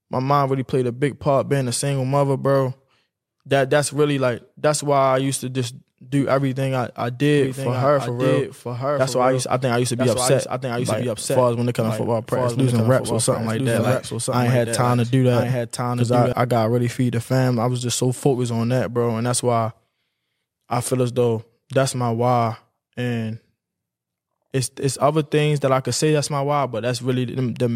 my mom really played a big part being a single mother, bro. That that's really like that's why I used to just do everything I, I did for her for real. That's why I used I think I used to be upset like as far as when they comes to football practice, losing reps or something like that. Like I ain't had time to do that because I, I got really feed the fam. I was just so focused on that, bro, and that's why I feel as though that's my why. And it's it's other things that I could say that's my why, but that's really the, the